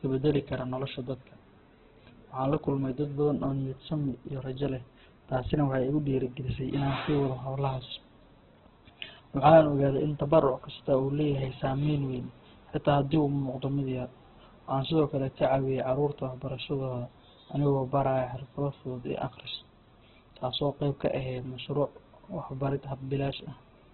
ka beddeli kara nolosha dadka. Waxaan la kulmay dad badan oo niyad sami iyo rajo leh, taasina waxay igu dhiirrigelisay inaan sii wado hawlahaas. Waxa aan ogaadey in tabaruc kastaa uu leeyahay saameyn weyn, xitaa haddii uu muuqdo mid yar. Waxaan sidoo kale ka caawiyey caruurta waxbarashadooda anigoo baraya xirfado fudud iyo akhris, taasoo qayb ka ahayd mashruuc waxbarid bilaash ah.